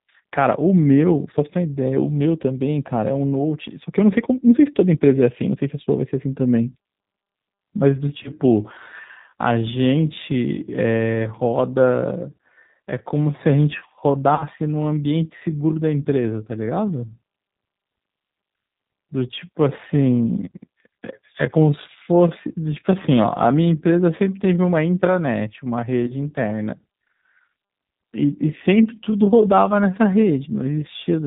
Cara, o meu, só pra você ter uma ideia, o meu também, cara, é um Note. Só que eu não sei como, não sei se toda empresa é assim, não sei se a sua vai ser assim também. Mas do tipo, a gente é, roda. É como se a gente rodasse num ambiente seguro da empresa, tá ligado? Do tipo assim, é é como se fosse, tipo assim, ó, a minha empresa sempre teve uma intranet, uma rede interna. E, e sempre tudo rodava nessa rede, não existia do